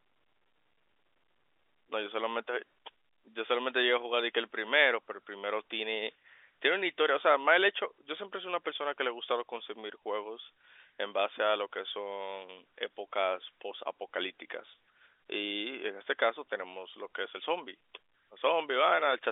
No, yo solamente. Yo solamente llego a jugar y que el primero, pero el primero tiene, tiene una historia. O sea, más el hecho, yo siempre soy una persona que le gusta consumir juegos en base a lo que son épocas post-apocalípticas. Y en este caso tenemos lo que es el zombie. Los zombies, van a